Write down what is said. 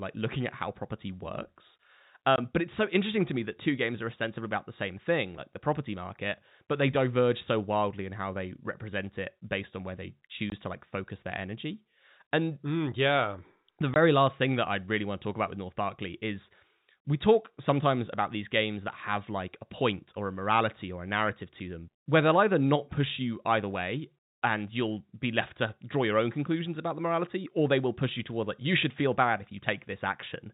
like looking at how property works. Um, but it's so interesting to me that two games are ostensive about the same thing, like the property market, but they diverge so wildly in how they represent it based on where they choose to like focus their energy. And mm, yeah, the very last thing that I really want to talk about with North Berkeley is we talk sometimes about these games that have like a point or a morality or a narrative to them, where they'll either not push you either way and you'll be left to draw your own conclusions about the morality, or they will push you towards like, you should feel bad if you take this action